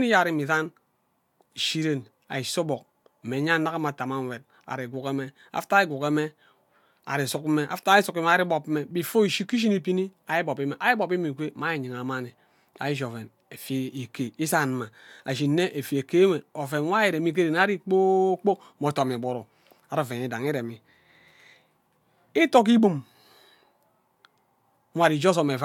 iyad mme isan ishi ran ari gba obok mme eya nno gima ata mma nkwed ari ikwege mme after ari ikwegor mme ari iduk mme after isuk mme ari ikpob ime ishi ke ishini ibini ari gbob mme ari gbob mme ari nyinga mmi ari ishi oven isan mma efia eke ari shine nne eke ewe oven ari irem ke ren enwe mme odom igburu ari oven idungi iremi ito ke ibum nkwa ari je ozom